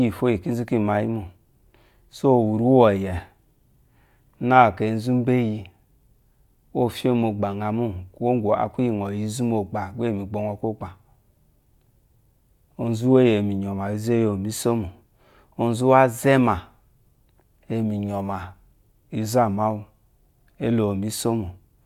íyìfo íyì kínzù kíi má yi mô. Ùrúwɔ́yɛ̀ nâ kenzu enzúmbéyi óo fyé mu ɔ̀gbà ŋa mô, kwuwó ŋgwù. a kwu yì ŋɔ yi izú mu ɔgbà, gbá è yi mu igbo ŋɔ kwɔgbà, onzu úwéyi è yi mu ìnyɔ̀mà izú é ye wu mísómò. Onzu úwù á zɛ́mà, è yi mu ìnyɔ̀mà izú á má wu, ě lò wu ò mu isómò,